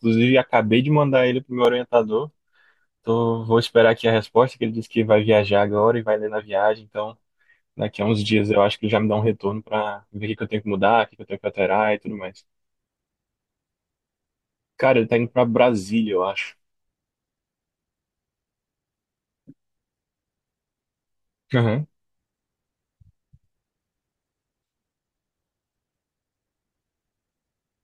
inclusive acabei de mandar ele pro meu orientador. Tô, vou esperar aqui a resposta, que ele disse que vai viajar agora e vai ler na viagem, então daqui a uns dias eu acho que ele já me dá um retorno pra ver o que que eu tenho que mudar, o que que eu tenho que alterar e tudo mais. Cara, ele tá indo pra Brasília, eu acho. Aham.